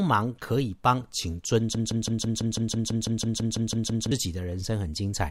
忙可以帮，请尊重自己的人生很精彩，